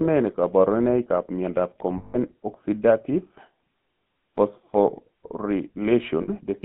ne kaborunoikab miondop combined oxidative phosphorylation